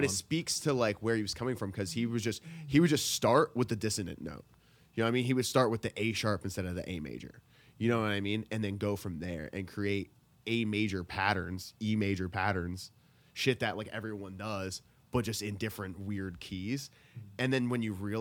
it speaks to like where he was coming from because he was just he would just start with the dissonant note, you know what I mean? He would start with the A sharp instead of the A major. You know what I mean? And then go from there and create A major patterns, E major patterns, shit that like everyone does, but just in different weird keys. And then when you